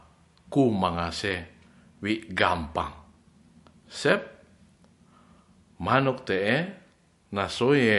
kumangase wi gampang sep manuk te'e nasoee